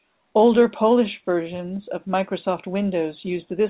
Older Polish versions of Microsoft Windows used this